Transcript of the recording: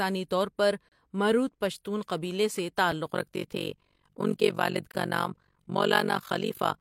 لسانی طور پر مروت پشتون قبیلے سے تعلق رکھتے تھے ان کے والد کا نام مولانا خلیفہ